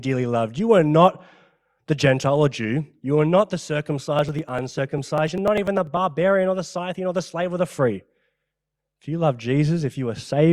dearly loved, you are not the Gentile or Jew. You are not the circumcised or the uncircumcised. You're not even the barbarian or the Scythian or the slave or the free. If you love Jesus, if you are saved